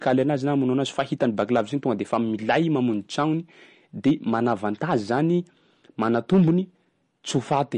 hikaly anazy na hamono anazy fa hitany baky lavitry igny, tonga de fa milay i mamonjy tragnony de mana avantage zany i, mana tombony tsy ho faty.